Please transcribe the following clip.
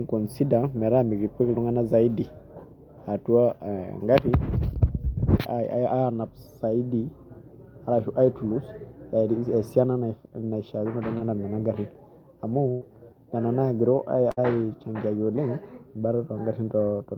nikinkonsida metaa mikipik iltung'ana zaidi atua eh engarri ae anap saidi arashu aitulus esiana nae naishiakinore nenap nenap garrin amu nena nagiru aechangaki oleng embatata ongarrin